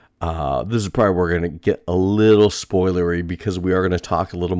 Uh, this is probably where we're going to get a little spoilery because we are going to talk a little